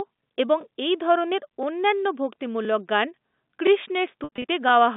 এবং এই ধরনের অন্যান্য ভক্তিমূলক গান কৃষ্ণের স্তুতিতে গাওয়া